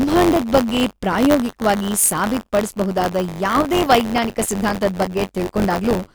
ಬ್ರಹ್ಮಾಂಡದ್ ಬಗ್ಗೆ ಪ್ರಾಯೋಗಿಕ್ವಾಗಿ ಸಾಬೀತ್‌ಪಡ್ಸ್‌ಬಹುದಾದ ಯಾವ್ದೇ ವೈಜ್ಞಾನಿಕ ಸಿದ್ಧಾಂತದ್‌ ಬಗ್ಗೆ ತಿಳ್ಕೊಂಡಾಗ್ಲೂ